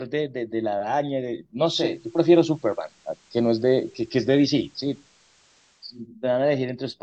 de, de, de la araña, de- no sé, yo prefiero Superman, que no es de, que, que es de DC, sí. Si Me van a elegir entre